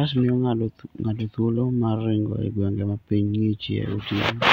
miyo ng'ato thuolo mar ringo e gwenge ma piny ng'ichie gotieno.